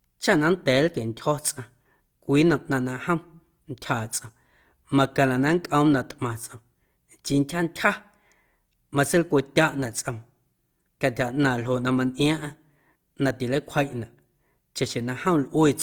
chaꞌ na nnda̱a̱ nlquieꞌntyjo̱ tsꞌaⁿ cwii nnom ꞌnaⁿ na jom ntyjaaꞌ tsꞌoom macaⁿnaꞌ na nncꞌoom na tꞌmaⁿ tsꞌoom nchii ntyja ntyja matseilcweꞌtyaꞌnaꞌ tsꞌoom cantyja ꞌnaaⁿꞌ ljoꞌ na mantꞌiaaⁿꞌaⁿ na tileicwjiꞌnaꞌ chaꞌxjeⁿ na jom lꞌue